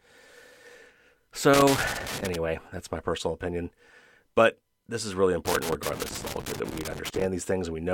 So, anyway, that's my personal opinion. But this is really important regardless. It's all good that we understand these things and we know